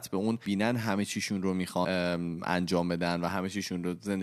به اون میبینن همه چیشون رو میخوان انجام بدن و همه چیشون رو